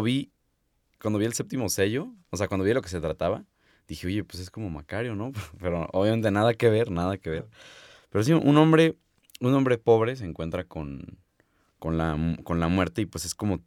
vi, cuando vi el séptimo sello, o sea, cuando vi lo que se trataba, dije, oye, pues es como Macario, ¿no? Pero obviamente nada que ver, nada que ver. Pero sí, un hombre, un hombre pobre se encuentra con, con, la, con la muerte y pues es como